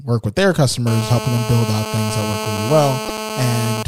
work with their customers, helping them build out things that work really well. And